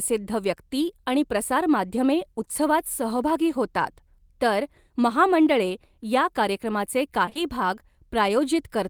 प्रसिद्ध व्यक्ती आणि प्रसारमाध्यमे उत्सवात सहभागी होतात, तर महामंडळे या कार्यक्रमाचे काही भाग प्रायोजित